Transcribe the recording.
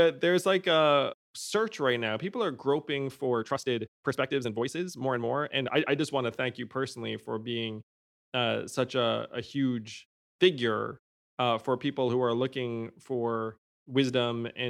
there, there's like a search right now people are groping for trusted perspectives and voices more and more. And I, I just want to thank you personally for being uh, such a, a, huge figure uh, for people who are looking for wisdom